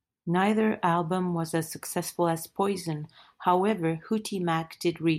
Neither album was as successful as "Poison"; however, Hootie Mack did reach